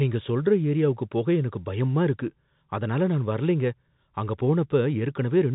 நீங்க சொல்ற ஏரியாக்குப் போக எனக்கு பயமா இருக்கு. அதனால நான் வரலைங்க. அங்க போனப்போ ஏற்கனவே